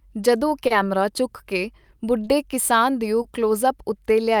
ਜਦੋਂ ਕੈਮਰਾ ਚੁੱਕ ਕੇ ਬੁੱਢੇ ਕਿਸਾਨ ਦਿਓ ਕਲਵੋਜ਼-ਅਪ ਉਤੇ ਲਿਆਏ,